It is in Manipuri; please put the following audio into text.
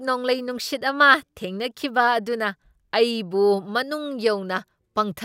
ꯅꯣꯡꯂꯩ ꯅꯨꯡꯁꯤꯠ ꯑꯃ ꯊꯦꯡꯅꯈꯤꯕ ꯑꯗꯨꯅ ꯑꯩꯕꯨ ꯃꯅꯨꯡ ꯌꯧꯅ